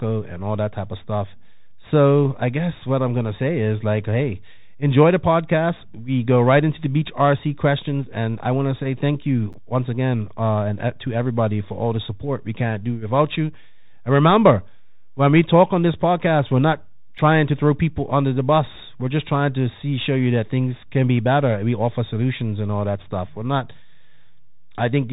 and all that type of stuff. So I guess what I'm going to say is like, hey, enjoy the podcast. We go right into the beach RC questions. And I want to say thank you once again uh, and uh, to everybody for all the support we can't do without you. And remember, when we talk on this podcast, we're not trying to throw people under the bus. We're just trying to see, show you that things can be better. We offer solutions and all that stuff. We're not. I think